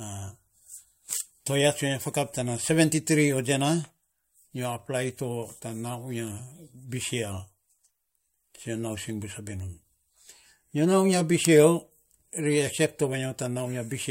To ya sana nyo faakap tana fiits safunu7u ana fopis hutjena, nyo aplai to tan na unia bcl, sai nyo nausiny bus a binun, nyo naa unia bcl, ri nom vatoara nyo tan naa unis